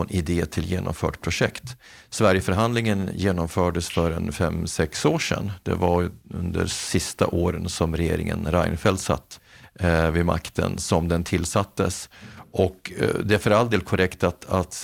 idé till genomfört projekt. Sverigeförhandlingen genomfördes för en fem, sex år sedan. Det var under sista åren som regeringen Reinfeldt satt eh, vid makten som den tillsattes. Och eh, det är för all del korrekt att, att